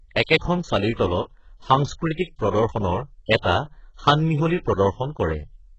একেখন চালিৰ তলত সাংস্কৃতিক প্ৰদৰ্শনৰ এটা সানমিহলি প্ৰদৰ্শন কৰে।